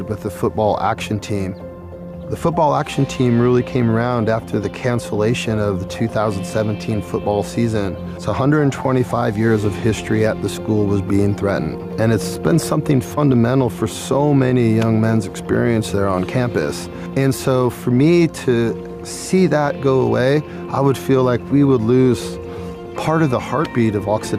with the football action team. The football action team really came around after the cancellation of the 2017 football season. So 125 years of history at the school was being threatened. And it's been something fundamental for so many young men's experience there on campus. And so for me to see that go away, I would feel like we would lose part of the heartbeat of